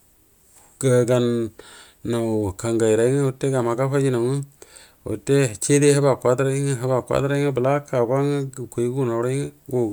gannaw kangayray ngwə gəma gəfaijnaw ngwə wate saidə hubu kwadu rayiywa huba kwadu ray ngwə wate bəla kagua ngwa sukoau gunaw ray ngwə